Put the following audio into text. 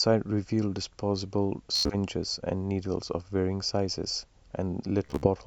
inside revealed disposable syringes and needles of varying sizes and little bottles